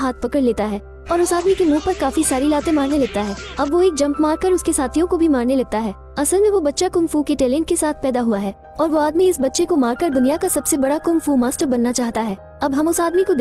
हाथ पकड़ लेता है और उस आदमी के मुंह पर काफी सारी लाते मारने लगता है अब वो एक जंप मारकर उसके साथियों को भी मारने लगता है असल में वो बच्चा कुंफू के टैलेंट के साथ पैदा हुआ है और वो आदमी इस बच्चे को मारकर दुनिया का सबसे बड़ा कुंफू मास्टर बनना चाहता है अब हम उस आदमी को